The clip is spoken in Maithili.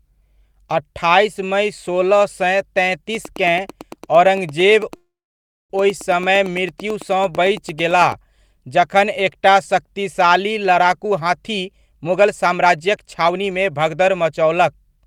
अट्ठाइस मइ सोलह सए तैंतीसकेँ, औरंगजेब ओहि समय मृत्युसँ बचि गेलाह जखन एकटा शक्तिशाली लड़ाकू हाथी मुगल साम्राज्यक छावनीमे भगदड़ मचओलक।